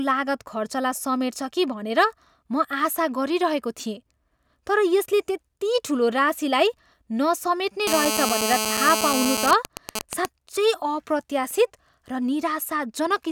लागत खर्चलाई समेट्छ कि भनेर म आशा गरिरहेको थिएँ। तर यसले त्यति ठुलो राशीलाई नसमेट्ने रहेछ भनेर थाहा पाउनु त साँच्चै अप्रत्यासित र निराशाजनक